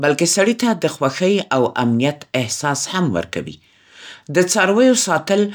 بلکې سړي ته د خوښۍ او امنیت احساس هم ورکوي. د څارويو ساتل